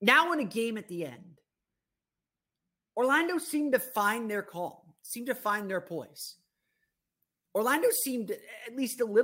now in a game at the end, Orlando seemed to find their calm, seemed to find their poise. Orlando seemed at least a little